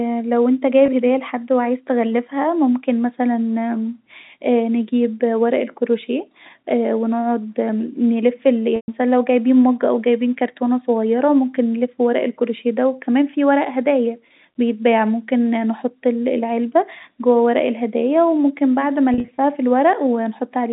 او انت جايب هديه لحد وعاوز تغلفها ممكن مثلا ااا نجيب ورقه الكورشيه ونقعد نلف يعني لو جايين مج لو جايين كرتونه صغيره نلف ورق الكورشيه ده وكمان في ورق هدايا بيتباع ممكن نحط العلبه جوه ورق الهدايا وممكن بعد ما نلفها في الورق ونحط